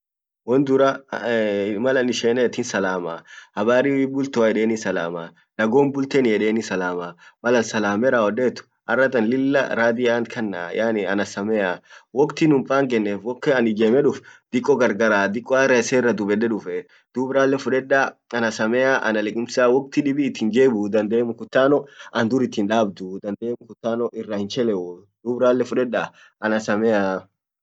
won duraa malan ishenet hinsalamaa habarii bultoa edani salam nagom bultenii edeni salamaa malan salame rawwodet arratan lilla radhi ant kanna yaani anasamea wokti nun pangenet wokti an ijeme duf diko gargaraa diko arra iserra dubbede dufe dub ralle fudeda anasamea analikimsa wokti dibi itin jebbiu mkutano an dur itin dabduu dande mkutano irra hinchelewwu dub ralle fudeda anasamea